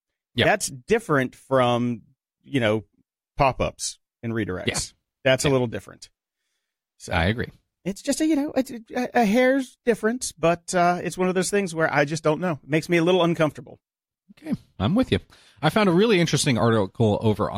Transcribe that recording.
Yep. That's different from you know pop ups and redirects. Yeah. That's yeah. a little different. So I agree. It's just a you know a, a hair's difference, but uh, it's one of those things where I just don't know. It makes me a little uncomfortable. Okay, I'm with you. I found a really interesting article over on